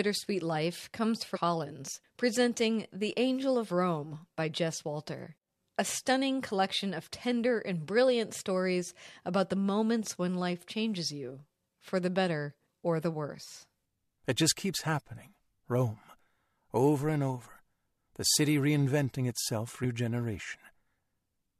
Bittersweet Life comes from HarperCollins, presenting The Angel of Rome by Jess Walter, a stunning collection of tender and brilliant stories about the moments when life changes you, for the better or the worse. It just keeps happening. Rome. Over and over. The city reinventing itself for new generation.